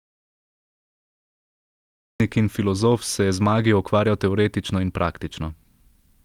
pesnik in filozof, se je z magijo ukvarjal teoretično in praktično.